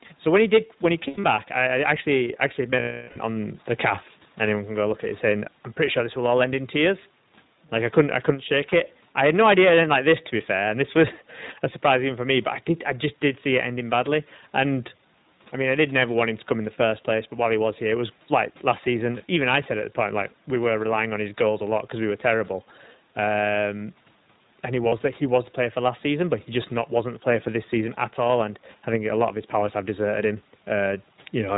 so when he did when he came back, I, I actually actually made on the calf. Anyone can go look at it, saying I'm pretty sure this will all end in tears. Like I couldn't I couldn't shake it. I had no idea it ended like this, to be fair, and this was a surprise even for me. But I did I just did see it ending badly, and I mean, I didn't ever want him to come in the first place, but while he was here, it was like last season. Even I said at the point, like we were relying on his goals a lot because we were terrible. Um, and he was that he was the player for last season, but he just not wasn't the player for this season at all. And I think a lot of his powers have deserted him. Uh, you know,